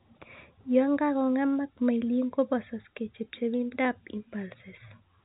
Yan kakong'emak myelin, kobosoksei chepchepindab ab impulses